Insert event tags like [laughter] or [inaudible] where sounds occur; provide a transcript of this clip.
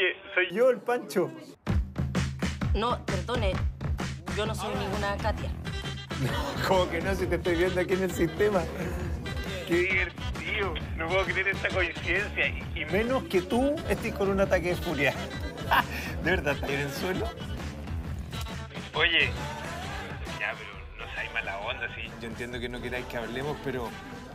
soy yo el Pancho. No, perdone. Yo no soy ninguna Katia. [laughs] ¿Cómo que no, si te estoy viendo aquí en el sistema. Qué divertido. No puedo creer esta coincidencia. Y, menos que tú estés con un ataque de furia. [laughs] ¿De verdad en el suelo? Oye, ya, pero no hay mala onda, sí. Yo entiendo que no queráis que hablemos, pero